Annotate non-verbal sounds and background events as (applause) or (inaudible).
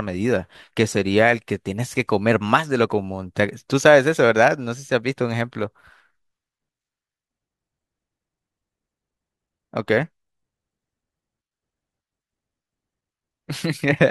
contramedida, que sería el que tienes que comer más de lo común. Te- Tú sabes eso, ¿verdad? No sé si has visto un ejemplo. Ok. (laughs)